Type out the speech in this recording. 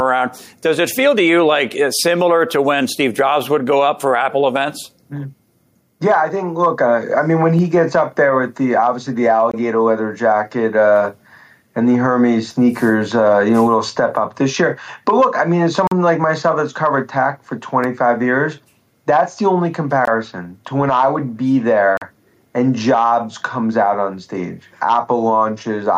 around. Does it feel to you like it's similar to when Steve Jobs would go up for Apple events? Mm. Yeah, I think. Look, uh, I mean, when he gets up there with the obviously the alligator leather jacket, uh, and the Hermes sneakers, uh, you know, little step up this year. But look, I mean, as someone like myself that's covered tech for 25 years, that's the only comparison to when I would be there and Jobs comes out on stage. Apple launches